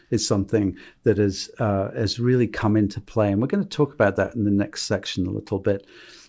is something that has uh, has really come into play, and we're going to talk about that in the next section a little bit.